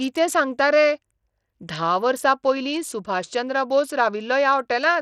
कितें सांगता, रे? धा वर्सा पयलीं सुभाषचंद्र बोस राविल्लो ह्या होटॅलांत?